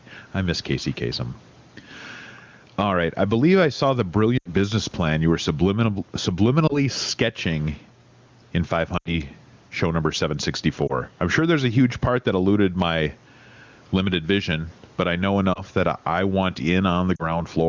I miss Casey Kasem. All right. I believe I saw the brilliant business plan you were subliminal, subliminally sketching in 500 show number 764. I'm sure there's a huge part that eluded my limited vision but I know enough that I want in on the ground